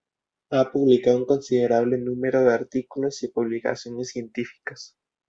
Ha publicado un considerable número de artículos y publicaciones científicas.